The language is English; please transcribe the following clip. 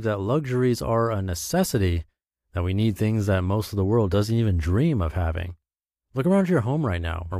that luxuries are a necessity, that we need things that most of the world doesn't even dream of having. Look around your home right now or